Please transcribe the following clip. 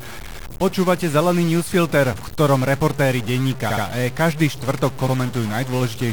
Počúvate Zelený newsfilter, v ktorom reportéri denníka E každý štvrtok komentujú najdôležitejšie